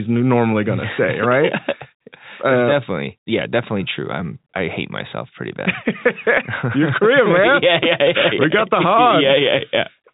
normally going to say, right? It's uh, definitely, yeah, definitely true. I'm, I hate myself pretty bad. You're Korean, man. yeah, yeah, yeah, We got the hard. Yeah, yeah, yeah